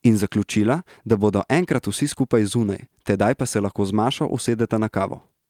In zaključila, da bodo enkrat vsi skupaj zunaj, tedaj pa se lahko z Mašo usedeta na kavo...